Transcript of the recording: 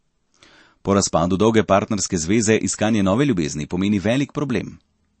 Po razpadu dolge partnerske zveze iskanje nove ljubezni pomeni velik problem.